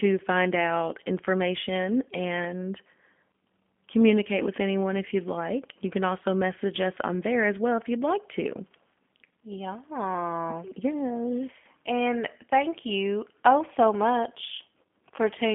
to find out information and communicate with anyone if you'd like. You can also message us on there as well if you'd like to. Yes. Yes. And thank you oh so much for tuning